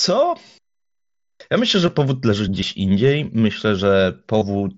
co? Ja myślę, że powód leży gdzieś indziej. Myślę, że powód